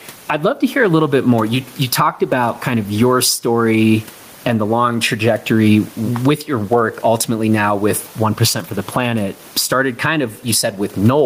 I'd love to hear a little bit more. You you talked about kind of your story and the long trajectory with your work ultimately now with 1% for the planet started kind of you said with